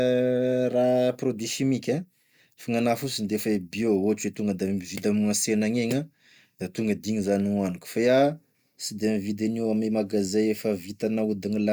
raha produit simika ah, fa gn'anahy fosiny defa e bio ohatry oe tonga da mividy amign'asena agn'egny a da tonga da igny zany gn'ohaniko fa ià sy de mividy an'io ame magazay efa vita nahodigny